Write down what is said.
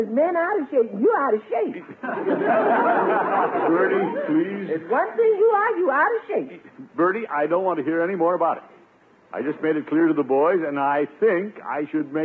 there's men out of shape. You out of shape. Birdie, please. It's one thing you are, you out of shape. Birdie, I don't want to hear any more about it. I just made it clear to the boys, and I think I should make